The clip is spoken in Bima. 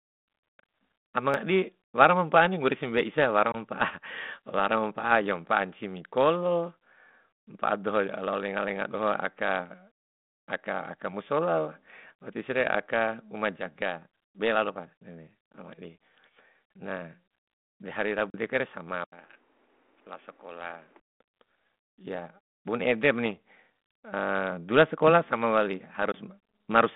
wara mampa'a ni wara mampa'a nggori sambea isa, wara ma mpa'a ncimi kolo, mpa'a doho lao lenga lenga doho aka, aka musola watise aka uma jaga be lalopa. Na hari rabu deka samap lao sekola ya bune edepani dula sekola sama walip harus ma- maru